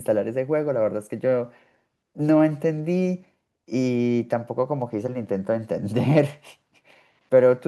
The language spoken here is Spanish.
ese juego, la verdad es que yo no entendí y tampoco como que hice el intento de entender, pero tú